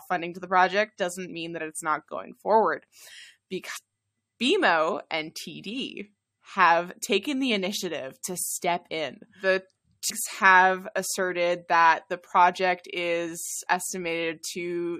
funding to the project doesn't mean that it's not going forward because BMO and TD have taken the initiative to step in. The two banks have asserted that the project is estimated to